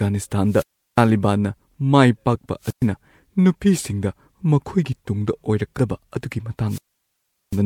ꯑꯐꯒꯥꯅꯤꯁꯇꯥꯟꯗ ꯇꯥꯂꯤꯕꯥꯟꯅ ꯃꯥꯏꯄꯥꯛꯂꯛꯄ ꯅꯨꯄꯤꯁꯤꯡꯗ ꯃꯈꯣꯏꯒꯤ ꯇꯨꯡꯗ ꯑꯣꯏꯔꯛꯀꯗꯕ ꯑꯗꯨꯒꯤ ꯃꯇꯥꯡꯗ